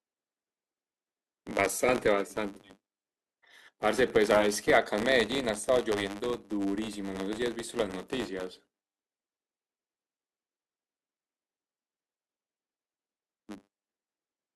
Bastante, bastante. Parce, pues sabes que acá en Medellín ha estado lloviendo durísimo. No sé si has visto las noticias.